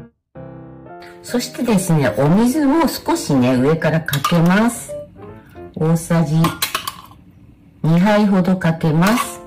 そしてですねお水を少しね上からかけます大さじ2杯ほどかけます。